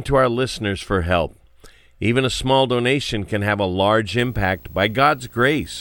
to our listeners for help. Even a small donation can have a large impact by God's grace,